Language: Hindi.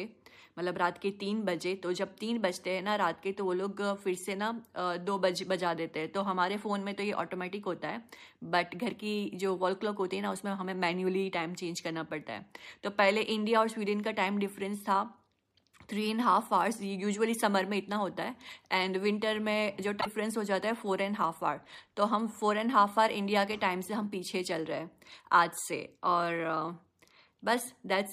मतलब रात के तीन बजे तो जब तीन बजते हैं ना रात के तो वो लोग फिर से ना दो बज बजा देते हैं तो हमारे फ़ोन में तो ये ऑटोमेटिक होता है बट घर की जो वॉल क्लॉक होती है ना उसमें हमें मैन्युअली टाइम चेंज करना पड़ता है तो पहले इंडिया और स्वीडन का टाइम डिफरेंस था three and half hours usually summer में इतना होता है एंड विंटर में जो डिफरेंस हो जाता है फोर एंड हाफ आवर तो हम four and half hour India के टाइम से हम पीछे चल रहे हैं आज से और बस दैट्स